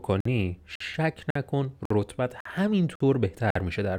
بکنی شک نکن رتبت همینطور بهتر میشه در